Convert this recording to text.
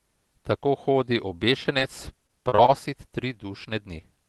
Tako hodi obešenec prosit tri dušne dni.